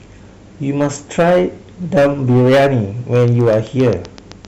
you must try Dum Briyani when you are here